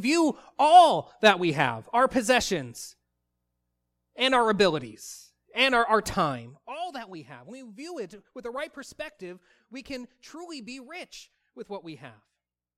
view all that we have, our possessions and our abilities, and our, our time, all that we have, when we view it with the right perspective, we can truly be rich with what we have.